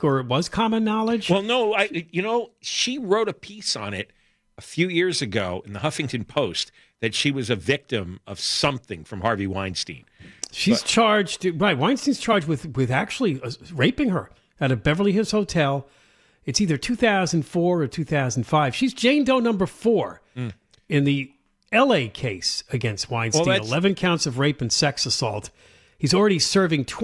or it was common knowledge. Well, no, I you know, she wrote a piece on it a few years ago in the Huffington Post that she was a victim of something from Harvey Weinstein. She's but, charged, right? Weinstein's charged with with actually uh, raping her at a Beverly Hills hotel. It's either 2004 or 2005. She's Jane Doe number four mm. in the L.A. case against Weinstein. Well, Eleven counts of rape and sex assault. He's already serving